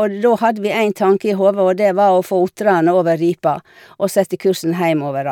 Og da hadde vi én tanke i hodet, og det var å få otrene over ripa og sette kursen heimover